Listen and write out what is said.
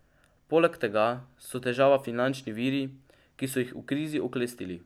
Poleg tega so težava finančni viri, ki so jih v krizi oklestili.